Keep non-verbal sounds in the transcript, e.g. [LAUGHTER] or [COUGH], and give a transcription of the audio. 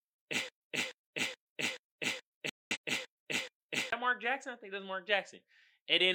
[LAUGHS] that Mark Jackson? I think that's Mark Jackson. And then